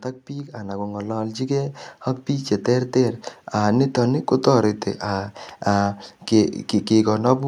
ak bik anan kongolojikeecak bik cheterter niton ii kotoreti aa kekonobun